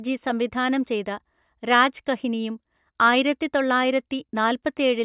സംവിധാനം ചെയ്ത രാജ്കഹിനിയും ആയിരത്തിതൊള്ളായിരത്തിനാല്‍പ്പത്തേഴിലെ